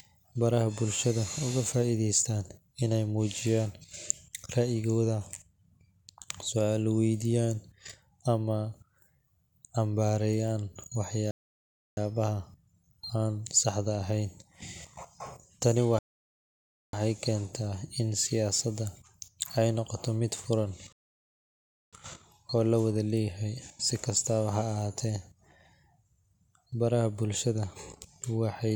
baraha bulshada uga faa’iidaystaan inay muujiyaan ra’yigooda, su’aalo weydiiyaan, ama cambaareeyaan waxyaabaha aan saxda ahayn. Tani waxay keentay in siyaasadda ay noqoto mid furan oo la wada leeyahay. Si kastaba ha ahaatee, baraha bulshada waxay